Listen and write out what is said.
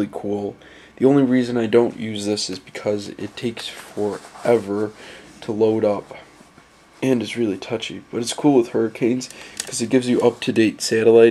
cool. The only reason I don't use this is because it takes forever to load up. And it's really touchy. But it's cool with hurricanes because it gives you up-to-date satellite